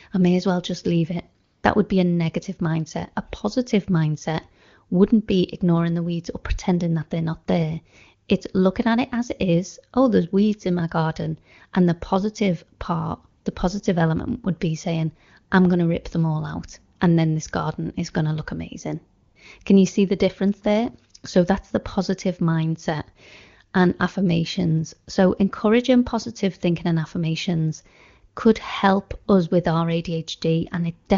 I may as well just leave it. That would be a negative mindset. A positive mindset wouldn't be ignoring the weeds or pretending that they're not there. It's looking at it as it is. Oh, there's weeds in my garden. And the positive part, the positive element would be saying, I'm going to rip them all out and then this garden is going to look amazing. Can you see the difference there? So that's the positive mindset and affirmations. So encouraging positive thinking and affirmations could help us with our ADHD and it